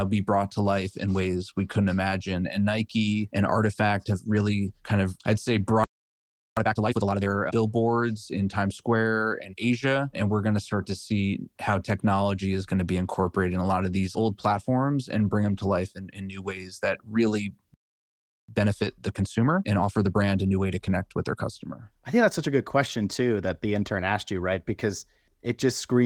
be brought to life in ways we couldn't imagine. And Nike and RTFKT have really kind of, I'd say, brought it back to life with a lot of their billboards in Times Square and Asia. And we're going to start to see how technology is going to be incorporated in a lot of these old platforms and bring them to life in, in new ways that really benefit the consumer and offer the brand a new way to connect with their customer. I think that's such a good question, too, that the intern asked you, right? Because it just screams